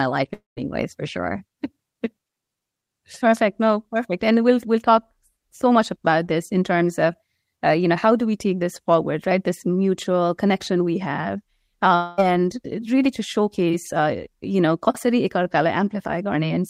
life many ways for sure. perfect. No, perfect. And we'll we'll talk so much about this in terms of uh, you know how do we take this forward, right? This mutual connection we have. Um, and really to showcase, uh, you know, Kosari Ekarkala, Amplify Garne, and